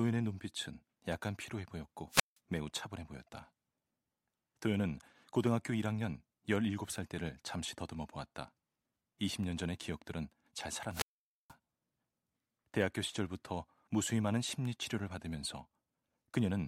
도연의 눈빛은 약간 피로해 보였고 매우 차분해 보였다. 도연은 고등학교 1학년 17살 때를 잠시 더듬어 보았다. 20년 전의 기억들은 잘 살아나지 대학교 시절부터 무수히 많은 심리 치료를 받으면서 그녀는